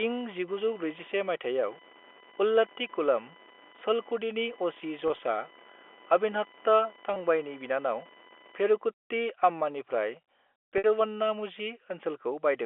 इं 1941 माइथायाव, उल्लाट्टीकुलम, चलकुडीनि अ'.सि. ज'सआ आविनहाट्ट थंबाईनि बिनानाव पेरुकुट्टी आम्मानिफ्राय पेरूवन्नामुझी ओसनोलखौ